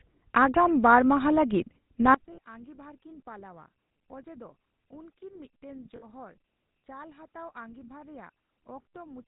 ᱟᱜᱟᱢ ᱵᱟᱨ ᱢᱟᱦᱟ ᱞᱟᱹᱜᱤᱫ ᱱᱟᱥᱮ ᱟᱸᱜᱤᱵᱷᱟᱨ ᱠᱤᱱ ᱯᱟᱞᱟᱣᱼᱟ, ᱚᱡᱮ ᱫᱚ ᱩᱱᱠᱤᱱ ᱢᱤᱫᱴᱟᱝ ᱡᱚᱦᱚᱲ ᱪᱟᱞᱦᱟᱛᱟᱣ ᱟᱸᱜᱤᱵᱷᱟᱨ ᱨᱮᱭᱟᱜ ᱚᱠᱛᱚ ᱢᱩᱪᱟᱹᱫ